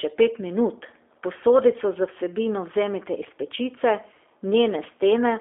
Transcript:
še pet minut, posodico z vsebino vzemite iz pečice, njene stene